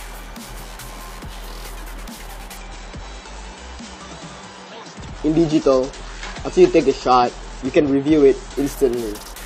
In digital, after you take a shot, you can review it instantly.